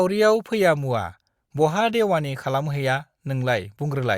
सावरियाव फैया मुवा बहा देउवानि खालामहैया नोंलाय बुंग्रोलाइ